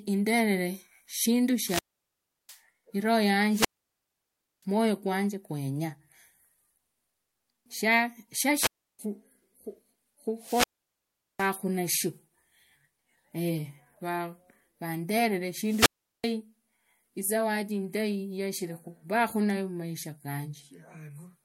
indevere shindu mwoyo gwanje gwenya. shashirikhukhola khuvaakhu nasho vundereve shindu izawadi indai yashirikhuukhu nayo khumaisha ganje